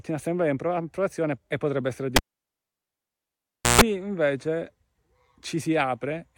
in assemblea in approvazione e potrebbe essere così invece ci si apre